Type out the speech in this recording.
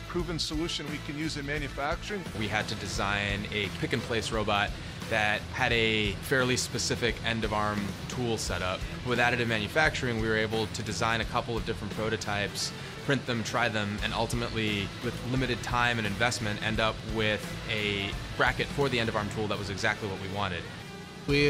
proven solution we can use in manufacturing. We had to design a pick and place robot that had a fairly specific end of arm tool setup. With additive manufacturing, we were able to design a couple of different prototypes print them, try them, and ultimately, with limited time and investment, end up with a bracket for the end of arm tool that was exactly what we wanted. We